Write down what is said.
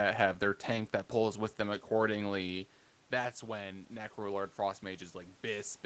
that have their tank that pulls with them accordingly that's when necrolord frost mages like bis